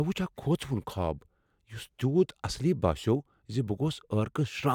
وٗچھ اكھ خوژوٗن خواب یٗس تِیوُت اصلی باسیو٘ زِ بہٕ گوس ٲركہٕ شران